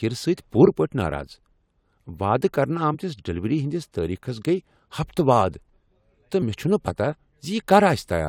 سۭتۍ پوٗرٕ پٲٹھۍ ناراض۔ وعدٕ کرنہٕ آمتس ڈلیوری ہندِس تٲریخس گٔیہِ ہفتہٕ وادٕ ، تہٕ مےٚ چھنہٕ پتاہ زِ یہ کر آسِہ تیار۔